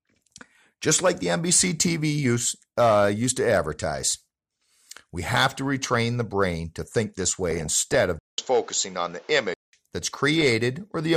Just like the NBC TV use, uh, used to advertise, we have to retrain the brain to think this way instead of just focusing on the image that's created or the